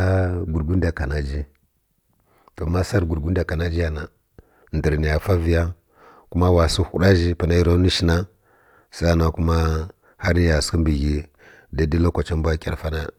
gurgwində kanaji to ma sar gurgwində kanadiya na ndər ni ya fa viya kuma wa sə hura zhi pana rə ya nuwi shina sa’a nan kuma har ni ya səkə mbi ghəy daidai lokace mbw kəa ɗafci na